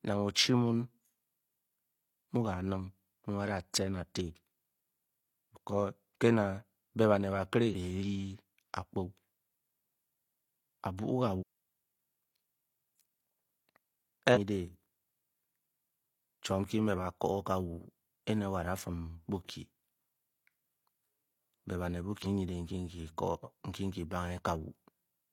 Nang o-chi mun mu-ke a nin mu mu ba'da-cen bati ke'na be banet ka'kere be ryi akpu a'bu kawu ke anydeng chwom nki ba da koo kawu éne wo a da fum bu-kyi be banet bukyi mu biyi nydeng nki-kyi bange ka wu